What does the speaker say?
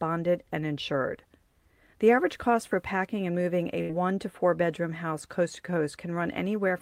bonded, and insured. The average cost for packing and moving a one to four bedroom house coast to coast can run anywhere